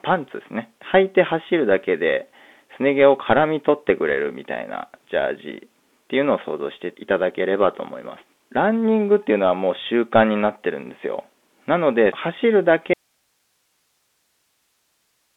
パンツですね履いて走るだけですね毛を絡み取ってくれるみたいなジャージっていうのを想像していただければと思います。ランニングっていうのはもう習慣になってるんですよ。なので走るだけ